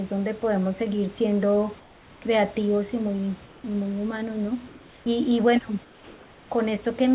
donde podemos seguir siendo creativos y muy, muy humanos, ¿no? Y, y bueno, con esto que